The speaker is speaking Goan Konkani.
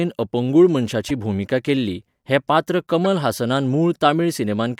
अपंगूळ मनशाची भुमिका केल्ली, हें पात्र कमल हासनान मूळ तमिळ सिनेमांत